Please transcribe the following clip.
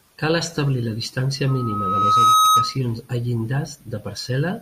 Cal establir la distància mínima de les edificacions a llindars de parcel·la